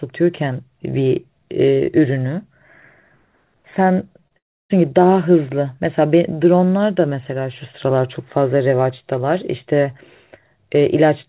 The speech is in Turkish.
satıyorken bir e, ürünü sen diyorsun ki daha hızlı. Mesela be- dronlar da mesela şu sıralar çok fazla revaçtalar. İşte e, ilaç